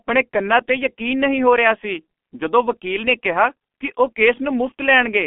ਆਪਣੇ ਕੰਨਾਂ 'ਤੇ ਯਕੀਨ ਨਹੀਂ ਹੋ ਰਿਹਾ ਸੀ, ਜਦੋਂ ਵਕੀਲ ਨੇ ਕਿਹਾ ਕਿ ਉਹ ਕੇਸ ਨੂੰ ਮੁਫ਼ਤ ਲੈਣਗੇ।